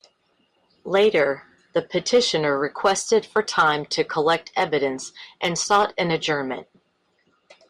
Later, the petitioner requested for time to collect evidence and sought an adjournment.